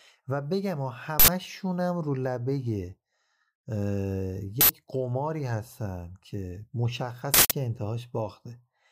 و بگم و همشونم رو لبه یک قماری هستن که مشخصه که انتهاش باخته